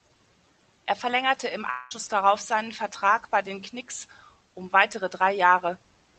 Er verlängerte im Anschluss darauf seinen Vertrag bei den Knicks um weitere drei Jahre.